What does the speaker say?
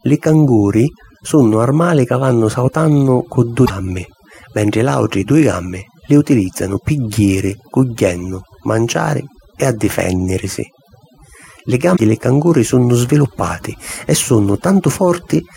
Li canguri sunnu armali ca vannu sautannu cu dui gammi, mentri l'àutri dui gammi li utilizzanu pi jiri cugghiennu manciari e addifènnirisi. Li gammi di li canguri sunnu sviluppati e sunnu tantu forti